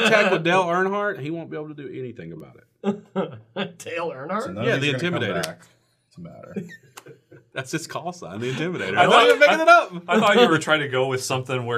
attack with Dale Earnhardt, he won't be able to do anything about it. Dale Earnhardt? So yeah, the intimidator. It's a matter. That's his call sign, the Intimidator. I, thought you were making it up. I thought you were trying to go with something where